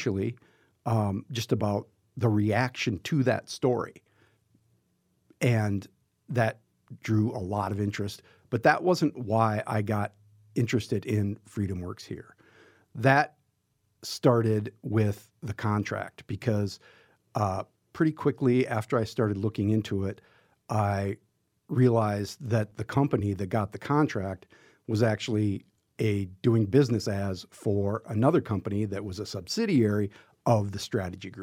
initially um, just about the reaction to that story, and that drew a lot of interest. But that wasn't why I got interested in Freedom Works here. That started with the contract because uh, pretty quickly after I started looking into it, I realized that the company that got the contract was actually a doing business as for another company that was a subsidiary of the strategy group